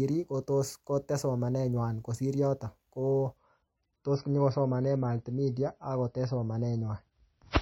degree ko tos kotes somanet nywan kosir yotok. Ko tos nyikosomane Multimedia, akotes somanet nywan